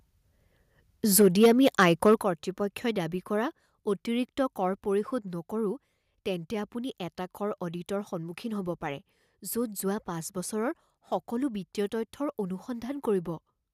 যদি আমি আয়কৰ কৰ্তৃপক্ষই দাবী কৰা অতিৰিক্ত কৰ পৰিশোধ নকৰোঁ তেন্তে আপুনি এটা কৰ অডিটৰ সন্মুখীন হ'ব পাৰে য'ত যোৱা পাঁচ বছৰৰ সকলো বিত্তীয় তথ্যৰ অনুসন্ধান কৰিব।